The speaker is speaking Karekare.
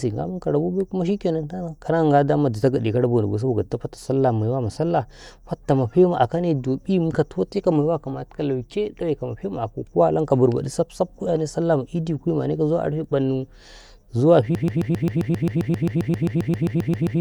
ba mandi ka raboni baiye shikennan kana ndaman gaɗekaw raboni bai sabodka ditoh fatta sallah maiwa ma sallah fatta mafema akaw do'in ka totoi ka maiwa kamatukaw lauke ɗeweka mafema ako ku walan ka burbaɗi saf-saf ku ƙyano sallah ma idi ala ƃamnu zuwa